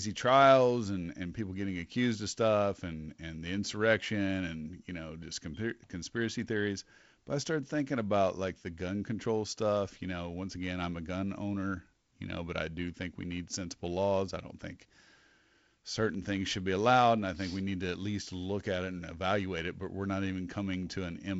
trials and and people getting accused of stuff and and the insurrection and you know just conspiracy theories. But I started thinking about like the gun control stuff. You know, once again, I'm a gun owner, you know, but I do think we need sensible laws. I don't think certain things should be allowed. And I think we need to at least look at it and evaluate it. But we're not even coming to an